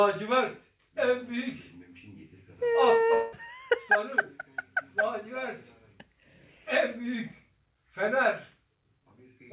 Lacivert. En büyük. Aslan. Sarı. Lacivert. En büyük. Fener.